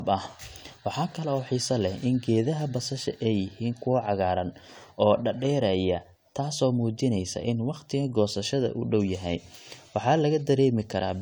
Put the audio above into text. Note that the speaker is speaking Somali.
ah. Waxa kale oo xiiso leh in geedaha basasha ay yihiin kuwo cagaaran oo dhaadheeraya, taasoo muujinaysa in waqtiga goosashada uu dhow yahay. Waxaa laga dareemi karaa